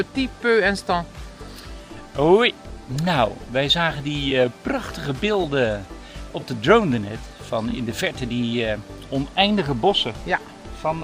petit peu instant. Hoi. Nou, wij zagen die eh, prachtige beelden op de drone net van in de verte die eh, oneindige bossen. Ja. Van,